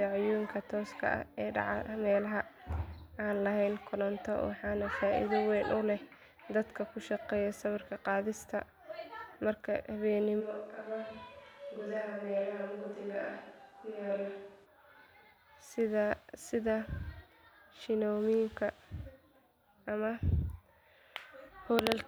dhacdooyinka tooska ah ee dhaca meelaha aan lahayn koronto waxaana faa’iido weyn u leh dadka ku shaqeeya sawir qaadista marka habeenimo ama gudaha meelaha mugdiga ah ku yaal sida shineemooyinka ama hoolalka